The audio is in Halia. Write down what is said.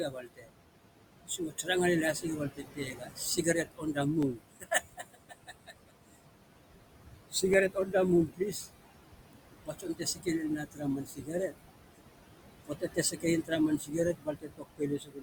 bal te songots ranga lel hasig balia te peiega, sigeret on da mun sigeret on da mun plis, ba tson te seke lel na tara man sigeret. Poata te sekeien tara man sigeret bal te tok peles gula